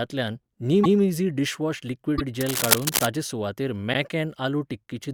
कार्टांतल्यान निमईझी dishwash liquid gel काडून ताचे सुवातेर मॅकॅन आलू टिक्कीची